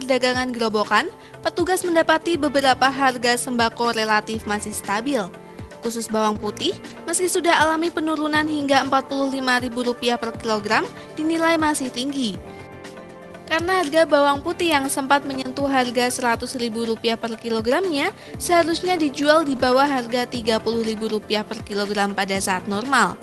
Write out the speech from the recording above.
Perdagangan Gerobokan, petugas mendapati beberapa harga sembako relatif masih stabil. Khusus bawang putih, meski sudah alami penurunan hingga Rp45.000 per kilogram, dinilai masih tinggi. Karena harga bawang putih yang sempat menyentuh harga Rp100.000 per kilogramnya, seharusnya dijual di bawah harga Rp30.000 per kilogram pada saat normal.